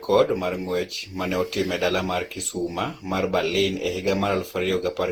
rekod mar ng'wech ma ne otim e dala mar kisuma mar Berlin e higa mar aluf ariyo gi apar